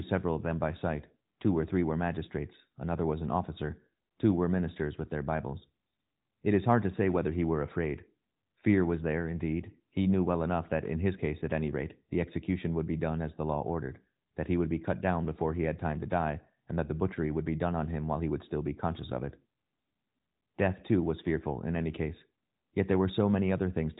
several of them by sight. Two or three were magistrates, another was an officer, two were ministers with their Bibles. It is hard to say whether he were afraid. Fear was there, indeed. He knew well enough that, in his case at any rate, the execution would be done as the law ordered, that he would be cut down before he had time to die, and that the butchery would be done on him while he would still be conscious of it. Death, too, was fearful in any case. Yet there were so many other things